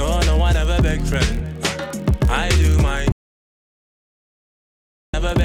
No, no, I never beg friend. I do my never